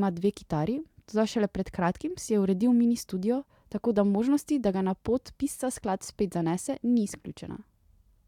ima dve kitari, toda šele pred kratkim si je uredil mini studio, tako da možnosti, da ga na pot pisca skladb spet zanese, ni izključena.